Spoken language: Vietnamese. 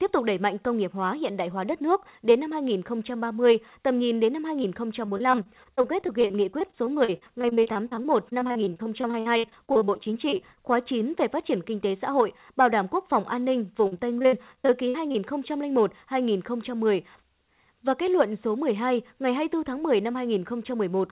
tiếp tục đẩy mạnh công nghiệp hóa hiện đại hóa đất nước đến năm 2030, tầm nhìn đến năm 2045, tổng kết thực hiện nghị quyết số 10 ngày 18 tháng 1 năm 2022 của Bộ Chính trị khóa 9 về phát triển kinh tế xã hội, bảo đảm quốc phòng an ninh vùng Tây Nguyên thời kỳ 2001-2010 và kết luận số 12 ngày 24 tháng 10 năm 2011